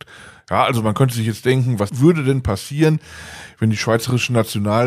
Ja, also man könnte sich jetzt denken, was würde denn passieren, wenn die Schweizerische Nationalbank